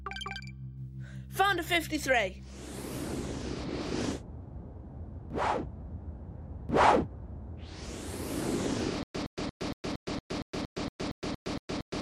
Found a 53. made